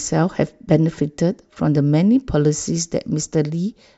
myself have benefited from the many policies that Mister lee